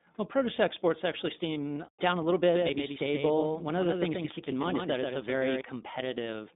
Well, produce exports actually seem down a little bit, maybe stable. One of the things to keep in mind is that it's a very competitive